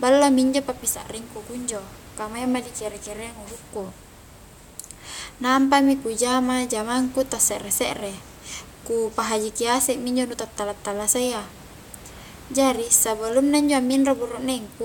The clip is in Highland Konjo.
ballo mi injo pa pisakringku kunjo ka maing ma dikere-kereang uhu'ku nampa mi ku jama-jamangku ta se're-se're ku pahajiki asek mi injo nu ta'tala-talasayya jari sebelumna injo minro buruknengku